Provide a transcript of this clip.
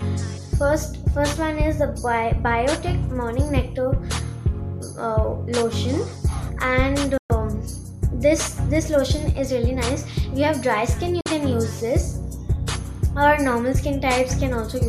first first one is the Bi- Biotique morning nectar uh, lotion and um, this this lotion is really nice if you have dry skin can use this or normal skin types can also